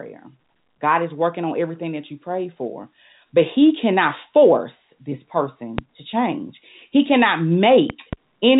prayer. God is working on everything that you pray for, but He cannot force this person to change. He cannot make